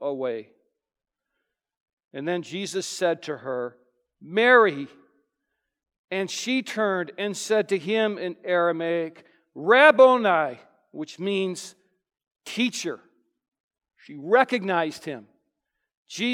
away. And then Jesus said to her, Mary. And she turned and said to him in Aramaic, Rabboni, which means teacher. She recognized him.